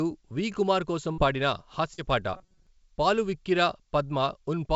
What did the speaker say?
వి. కుమార్ కోసం పాడిన హాస్య పాట 'పాలు విక్కిర పద్మ ఉన్